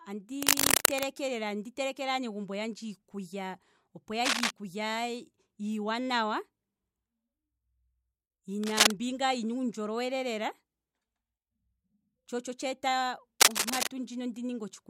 ohandi telekele aanegumbo yandje iikulya opo yalye iikulya iiwanawa, yina, mbi ngaa yina uundjolowele lela, tsho otsho tsheeta ponkatu mpaka ndi ninge